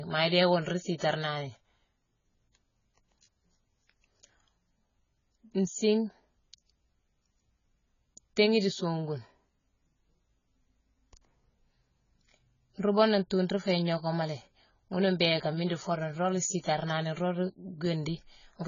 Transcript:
Maa idéé wuune, nruu siitarnani. Nsiime tééghi dii soogune. Nruu boodane tuu, nruu féé ignookama lé. Ghuna mbééka miine dii foodo, nroog la nruu siitarnani, nroog la nruu gwindi,